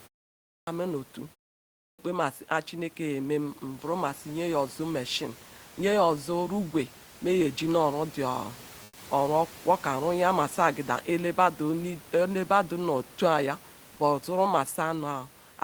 orhamene-otu kpemasi chineke nye-emen nburu masi nyeyozu Machine nyeyozu igwe nme yeji noh oru oru okukwo kam aruyamasi agida ele-badu ni elebadu nnochua zuru masi anoh